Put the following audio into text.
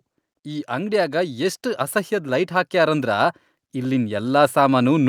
ಈ ಅಂಗ್ಡ್ಯಾಗ ಎಷ್ಟ್ ಅಸಹ್ಯದ್ ಲೈಟ್ಹಾಕ್ಯಾರಂದ್ರ ಇಲ್ಲಿನ್ ಯಲ್ಲಾ ಸಾಮಾನೂ ನೋಡ್ಲಿಕ್ಕಿ